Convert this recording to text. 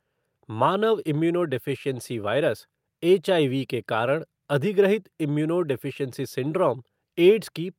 मानव immunodeficiency virus, HIV के कारण अधिग्रहित इम्यूनोडेफ़िशियेंसी सिंड्रोम, एड्स की